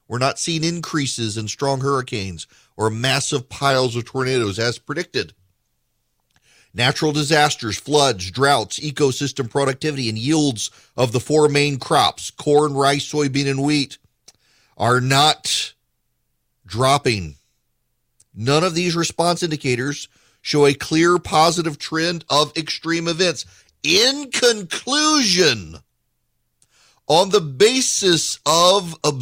we're not seeing increases in strong hurricanes or massive piles of tornadoes as predicted. Natural disasters, floods, droughts, ecosystem productivity, and yields of the four main crops corn, rice, soybean, and wheat are not dropping None of these response indicators show a clear positive trend of extreme events. In conclusion, on the basis of